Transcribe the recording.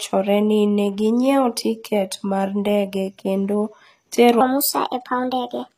wachore ni neginyiewo tiket mar ndege kendo tero Musa e paw ndege